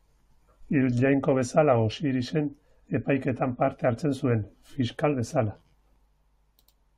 Hil jainko bezala, Osirisen epaiketan parte hartzen zuen, fiskal bezala.